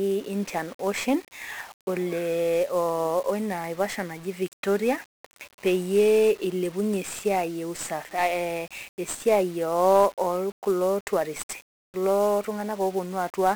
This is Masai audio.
Indian ocean oiba naji Victoria ,peyie eilepunyie ina siai okuldo tourists. Kulo tunganak ooponu atua